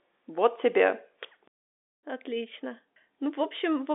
Вот тебе. Отлично. Ну, в общем, в